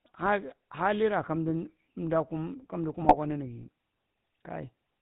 hali raa kamdi emdu kumaa kwo ninigi